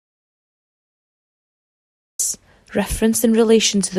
referenced in relation to the